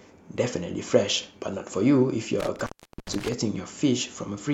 definitely fresh but not for you if you're getting your fish from A